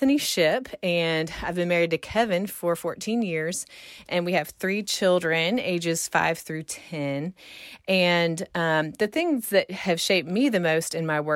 Ship, and I've been married to Kevin for 14 years, and we have three children, ages five through 10. And um, the things that have shaped me the most in my work